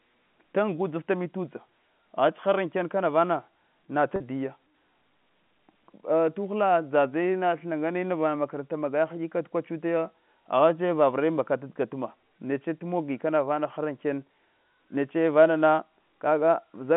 tan gurdzifta mi tudza aghach har awken kana vana natadiya a tukula dzadzai ina thinna ngome inava makaranta magayin hadik a neche kwarachutai agheche vavri mbakata tgatkama neche tamogi kema vana na har auken neche vanana kaga vzabi